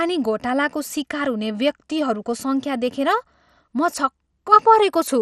घोटालाको सिकार हुने व्यक्तिहरूको सङ्ख्या देखेर म छक्क परेको छु।